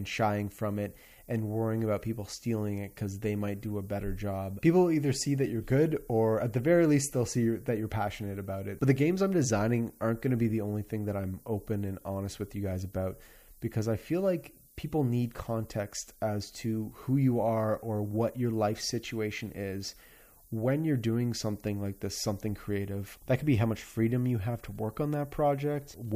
and shying from it and worrying about people stealing it cuz they might do a better job. People either see that you're good or at the very least they'll see that you're passionate about it. But the games I'm designing aren't going to be the only thing that I'm open and honest with you guys about because I feel like people need context as to who you are or what your life situation is when you're doing something like this, something creative. That could be how much freedom you have to work on that project, where